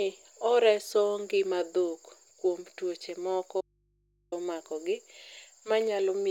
oreso ngima dhok kuom tuoche moko makogi, manyalo